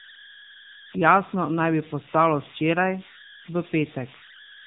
Jasno naj bi postalo včeraj, v petek.